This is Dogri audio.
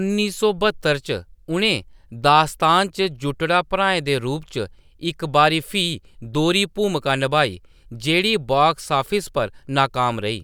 उन्नी सौ ब्हत्तर च, उʼनें दास्तान च जुटड़ा भ्राएं दे रूप च इक बारी फ्ही दोह्‌री भूमका नभाई, जेह्‌‌ड़ी बॉक्स ऑफिस पर नाकाम रेही।